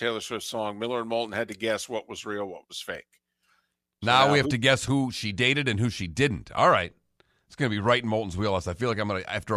Taylor Swift song. Miller and Moulton had to guess what was real, what was fake. Now, now we have to guess who she dated and who she didn't. All right. It's going to be right in Moulton's wheelhouse. I feel like I'm going to, after